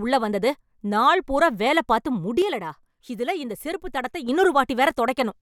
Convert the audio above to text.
உள்ள வந்தது? நாள் பூரா வேலப் பாத்து முடியலடா. இதுல இந்த செருப்புத் தடத்த இன்னொரு வாட்டி வேறத் தொடைக்கணும்.